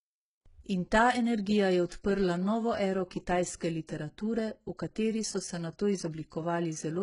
In ta energija je odprla novo ero kitajske literature, v kateri so se nato izoblikovali zelo